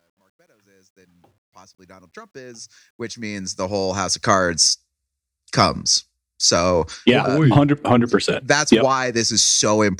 Mark Meadows is, then possibly Donald Trump is, which means the whole House of Cards comes. So, yeah, uh, 100%. 100%. That's yep. why this is so